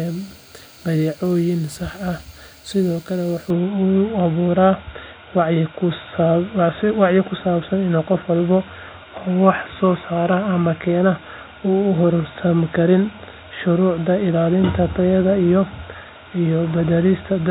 badeecooyin sax ah sidoo kale waxa uu igu abuuraa wacyi ku saabsan in qof walba oo wax soo saara ama keena uu u hoggaansamo shuruucda ilaalinta tayada iyo badbaadada